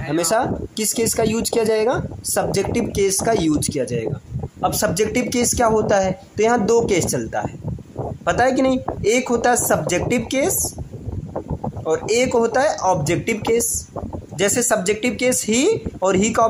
हमेशा किस केस का यूज किया जाएगा सब्जेक्टिव केस का यूज किया जाएगा अब सब्जेक्टिव केस क्या होता है तो यहाँ दो केस चलता है पता है कि नहीं एक होता है सब्जेक्टिव केस और एक होता है ऑब्जेक्टिव केस जैसे सब्जेक्टिव केस ही और ही का